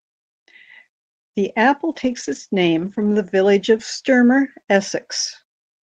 The apple takes its name from the village of Sturmer, Essex.